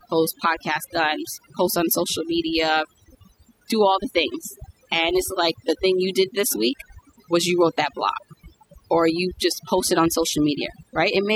post, podcast done, post on social media, do all the things. And it's like the thing you did this week, was you wrote that blog or you just posted on social media, right? It may